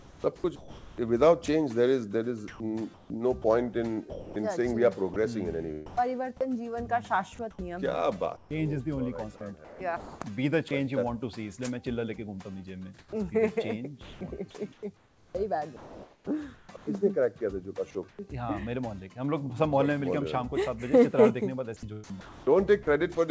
सब कुछ without change there is there is no point in in saying we are progressing in any way परिवर्तन जीवन का शाश्वत नियम क्या बात change is the only constant या be the change you want to see इसलिए मैं चिल्ला लेके घूमता हूं जिम में चेंज वेरी बैड वन किसने क्रैक किया था जोक अशोक हाँ मेरे मोहल्ले के हम लोग सब मोहल्ले में मिलके हम शाम को सात बजे चित्रा देखने के बाद ऐसी जोक्स मारते हैं डोंट टेक क्रेडिट फॉर